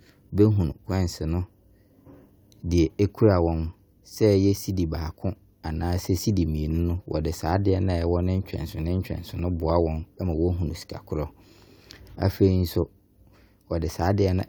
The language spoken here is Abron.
bɛhu coins no deɛ ɛkura wɔn. Sɛ ɛyɛ cedi baako anaa sɛ cedi mmienu no wɔde saa adeɛ no a ɛwɔ ne ntwɛnso ne ntwɛnso no boa wɔn ma wɔhunu sika koro. Afei nso wɔde saa adeɛ